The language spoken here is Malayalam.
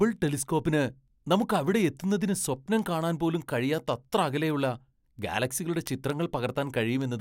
ടെലിസ്കോപ്പിന് നമുക്ക് അവിടെയെത്തുന്നത് സ്വപ്നം കാണാൻ പോലും കഴിയാത്തത്ര അകലെയുള്ള ഗാലക്സികളുടെ ചിത്രങ്ങൾ പകർത്താൻ കഴിയുമെന്നത്